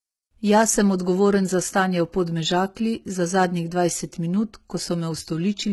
Jaz sem odgovoren za stanje v Podmežakli za zadnjih dvajset minut, ko so me ustoličili